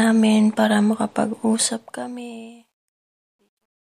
namin para makapag-usap kami. Video